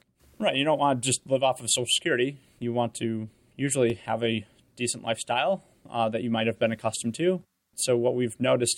Right. You don't want to just live off of Social Security. You want to usually have a decent lifestyle uh, that you might have been accustomed to. So, what we've noticed